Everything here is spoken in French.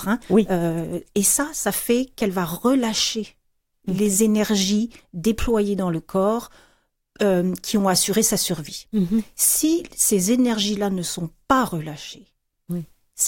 Hein. Oui. Euh, et ça, ça fait qu'elle va relâcher mm. les énergies déployées dans le corps euh, qui ont assuré sa survie. Mm-hmm. Si ces énergies-là ne sont pas relâchées, c'est